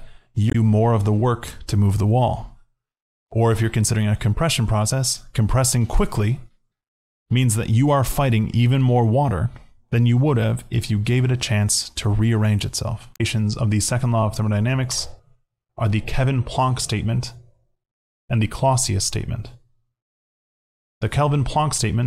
you're do more of the work to move the wall. Or if you're considering a compression process, compressing quickly means that you are fighting even more water than you would have if you gave it a chance to rearrange itself. manifestations of the second law of thermodynamics are the Kelvin Planck statement and the Clausius statement. The Kelvin Planck statement